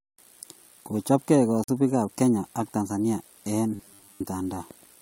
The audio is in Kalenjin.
Kochotgei kosubiikab Kenya ak Tanzania eng mtandao